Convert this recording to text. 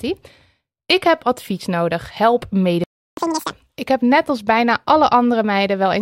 Ik heb advies nodig. Help mede-feministen. Ik heb net als bijna alle andere meiden wel